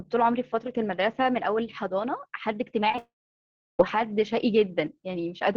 كنت طول عمري في فتره المدرسه من اول الحضانه حد اجتماعي وحد شقي جدا يعني مش قادره